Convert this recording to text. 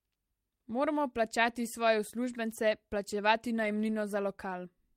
Moramo plačati svoje uslužbence, plačevati najemnino za lokal.